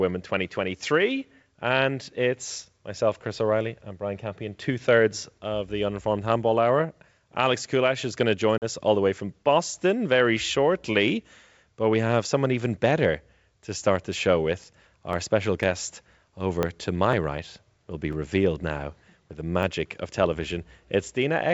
Women 2023. And it's myself, Chris O'Reilly, and Brian Campion, two thirds of the Uninformed Handball Hour. Alex Kulash is going to join us all the way from Boston very shortly. But we have someone even better to start the show with. Our special guest over to my right will be revealed now with the magic of television. It's Dinah